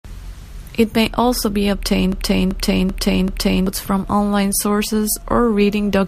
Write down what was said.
It may also be obtained from online sources, or reading